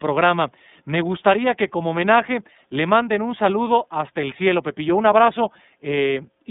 programa. Me gustaría que como homenaje le manden un saludo hasta el cielo, Pepillo. Un abrazo eh, y